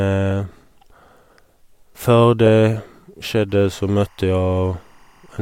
før det skjedde, så møtte jeg